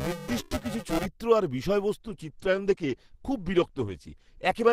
নির্দিষ্ট কিছু চরিত্র আর বিষয়বস্তুর চিত্রায়ণ দেখে খুব বিরক্ত হয়েছি। একেবারেই